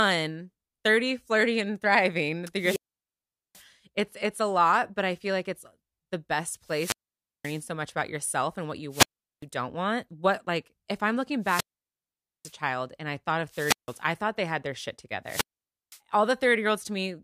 fun 30 flirty and thriving it's it's a lot but i feel like it's the best so much about yourself and what you don't want what like if i'm looking child and i thought of i thought they had their shit together all the 30 year olds to me